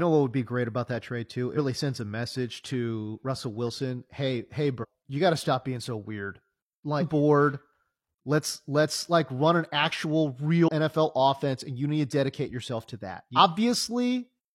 know what would be great about that trade too? really sends a message to Russell Wilson. Hey, hey, you got to stop being so weird. Like board. Let's let's like run an actual real NFL offense and you need to dedicate yourself to that. You obviously